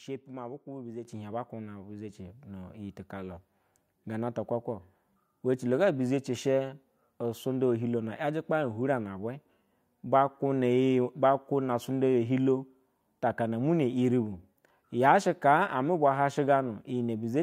shɛpi ma rue ubu kube bizaci ba kuna buo bushuhse iyituka la ganata kulakwa we eciloga she usunda fihilo na yajɛ ipahi huri anave bakuna sunday ye hilo na hana imune, ambu yashe ame bula hashi ganu nu yine bizeh